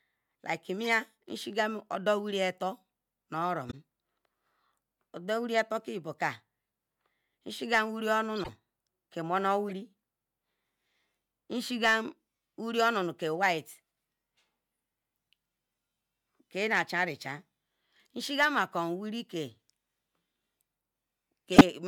like miyan mshigam odo wiri atol nu orom odo wiri atol kam bo ku wiri onu nu nshigal wiri onunu ke white ke na chanrichan